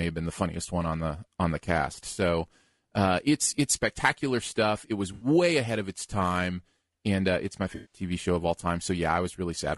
have been the funniest one on the on the cast. So uh, it's it's spectacular stuff. It was way ahead of its time, and uh, it's my favorite TV show of all time. So yeah, I was really sad